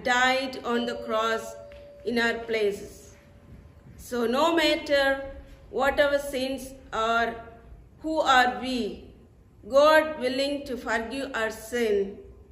died on the cross in our places. So no matter what our sins are, who are we, God willing to forgive our sin